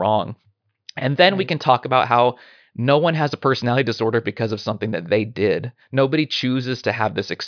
wrong and then right. we can talk about how no one has a personality disorder because of something that they did. Nobody chooses to have this